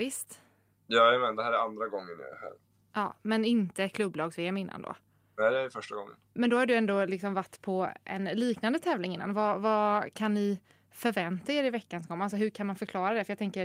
visst? Jajamän, det här är andra gången jag är här. Ja, men inte klubblags-VM innan då? Nej, det är första gången. Men då har du ändå liksom varit på en liknande tävling innan. Vad, vad kan ni förvänta er i veckan som kommer? Alltså, hur kan man förklara det? För jag tänker